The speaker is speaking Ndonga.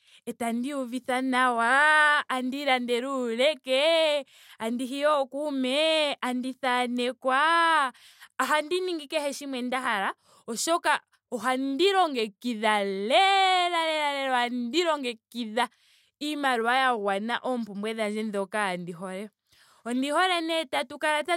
etandi iyivitha nawa. etandi ilandele uuleke. tandi hiya ookume. tandi thanekwa. ohandi ningi kehe shimwe nda hala oshoka ohandi longekidha lela lela lela ohandi longekidha iimaliwa ya gwana oompumwe dhandje dhoka ndi hole. Ondi hole nee tatu kala